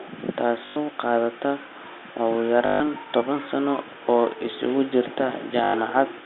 taasoo qaadata ugu yaraan toban sano oo isugu jirta jaamacad,